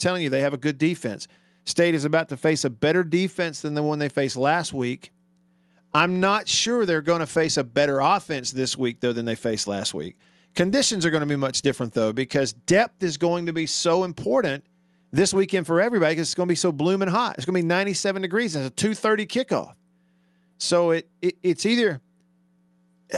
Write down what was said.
telling you, they have a good defense. State is about to face a better defense than the one they faced last week. I'm not sure they're going to face a better offense this week, though, than they faced last week. Conditions are going to be much different, though, because depth is going to be so important this weekend for everybody because it's going to be so blooming hot. It's going to be 97 degrees. It's a 230 kickoff. So it, it it's either